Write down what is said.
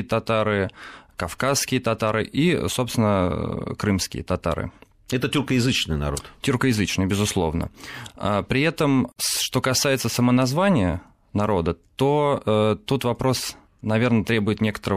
татары, кавказские татары и, собственно, крымские татары. Это тюркоязычный народ. Тюркоязычный, безусловно. А при этом, что касается самоназвания народа, то э, тут вопрос, наверное, требует некоторого